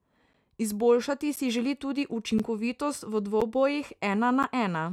Izboljšati si želi tudi učinkovitost v dvobojih ena na ena.